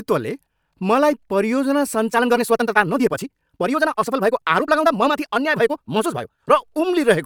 नेतृत्वले मलाई परियोजना सञ्चालन गर्ने स्वतन्त्रता नदिएपछि परियोजना असफल भएको आरोप लगाउँदा म माथि अन्याय भएको महसुस भयो र उम्लिरहेको